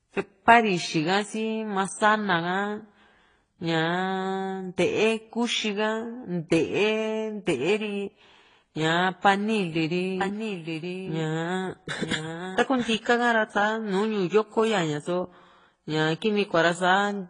parixi ka si masana ka ñaa ntee kuxi ha ntee nte´e ri ñaa panili ri ñaa taku ntika ka´ra sa nu ñuu yoko yaaña só ña Kimi kuara sa